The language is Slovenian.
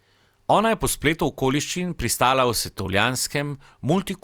Ona je po spletu okoliščin pristala v svetovljanskem,